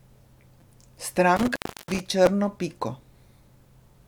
Stranka črno piko.